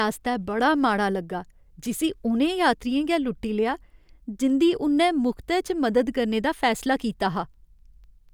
आस्तै बड़ा माड़ा लग्गा जिस्सी उ'नें यात्रियें गै लुट्टी लेआ जिं'दी उ'न्नै मुख्तै च मदद करने दा फैसला कीता हा।